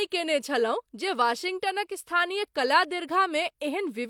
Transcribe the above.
कयने छलहुँ जे वाशिंगटनक स्थानीय कला दीर्घा मे एहन